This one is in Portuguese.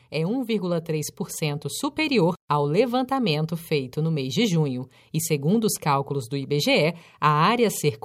é 1,3% superior ao levantamento feito no mês de junho, e segundo os cálculos do IBGE, a área a ser